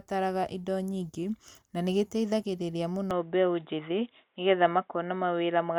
indo nyingĩ, na nĩ gĩteithagĩrĩria mũno mbeũ njĩthĩ nĩ getha makona mawĩra